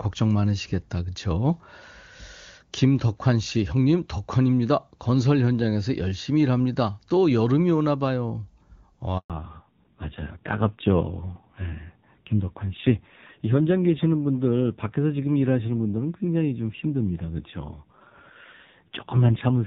걱정 많으시겠다. 그쵸죠 김덕환 씨, 형님 덕환입니다. 건설 현장에서 열심히 일합니다. 또 여름이 오나 봐요. 와, 맞아요. 따갑죠. 네. 김덕환 씨. 현장 계시는 분들, 밖에서 지금 일하시는 분들은 굉장히 좀 힘듭니다. 그렇죠? 조금만 참으세요.